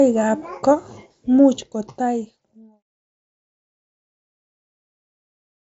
ko much kotai ngo tuyo chito ak koristo.